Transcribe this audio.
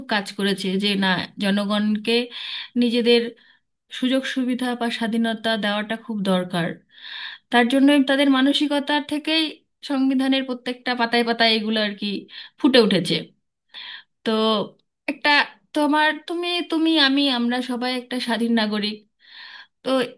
কাজ করেছে যে না জনগণকে নিজেদের সুযোগ সুবিধা বা স্বাধীনতা দেওয়াটা খুব দরকার তার জন্য তাদের মানসিকতা থেকেই সংবিধানের প্রত্যেকটা পাতায় পাতায় এগুলো আর কি ফুটে উঠেছে তো একটা তোমার তুমি তুমি আমি আমরা সবাই একটা স্বাধীন নাগরিক তো